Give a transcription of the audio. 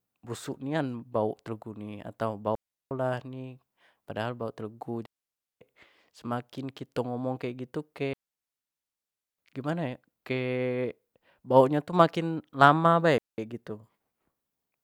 busuk nian bauk yo telegu ni atau bauk lah ni, padahal bauk telegu kek semakin kito ngomong kek gitu jadi kek gimano yo, kek baun nyo tu makin lama be kek gitu